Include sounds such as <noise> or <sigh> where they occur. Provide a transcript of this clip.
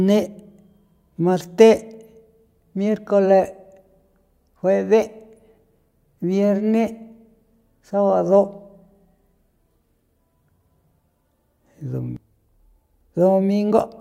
Lune', marte', miercole', jueve', vierne', sabado', <noise> domingo'.